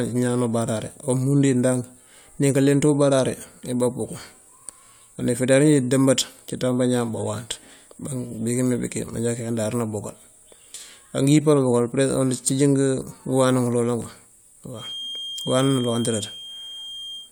manciñàan ubàraari aa umund wi ndank nikaleenţ wi ubaarari wul wi bapokëwuŋ, ifeţar njidëmbaţ aci bañán bawaanţ, bëki mebiki mandja kayandar nabukal, aa ngëyípal bukal bling und ţij ngëwaanu ngëlolan guŋ waaw ngëwaanu lawandërëţ.